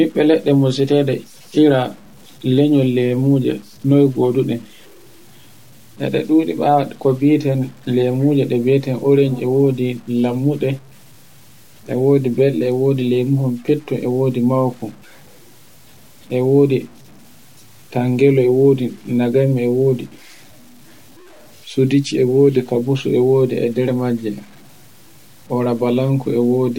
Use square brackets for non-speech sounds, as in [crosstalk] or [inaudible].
ɓiɓɓe leɗɗe musiteɗe ira lanyol lemuje noy goduɗen. [noise] E ɗe ɗuɗu fa ko biten lemuji ɗe biyeten orenji. [noise] E wodi lammuɗe, e wodi belɗe e wodi lemuhol fettun, e wodi moukol, e wodi tangelo e wodi naganmi e wodi, suducci, e wodi kabusu e wodi e nder majje. Orabalanku e wodi